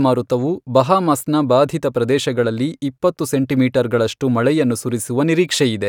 ಚಂಡಮಾರುತವು ಬಹಾಮಸ್ನ ಬಾಧಿತ ಪ್ರದೇಶಗಳಲ್ಲಿ ಇಪ್ಪತ್ತು ಸೆಂಟಿಮೀಟರ್ಗಳಷ್ಟು ಮಳೆಯನ್ನು ಸುರಿಸುವ ನಿರೀಕ್ಷೆಯಿದೆ.